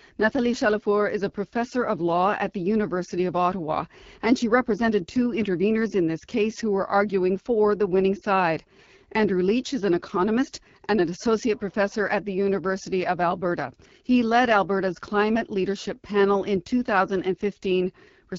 Nathalie Chalifour is a professor of law at the University of Ottawa, and she represented two interveners in this case who were arguing for the winning side. Andrew Leach is an economist and an associate professor at the University of Alberta. He led Alberta's Climate Leadership Panel in 2015,